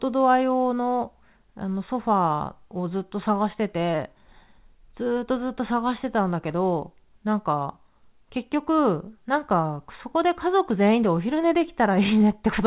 トドア用のあのソファーをずっと探しててずっとずっと探してたんだけどなんか結局なんかそこで家族全員でお昼寝できたらいいねってこと